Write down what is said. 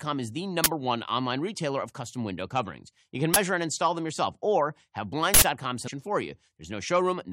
is the number one online retailer of custom window coverings. You can measure and install them yourself, or have Blinds.com send for you. There's no showroom,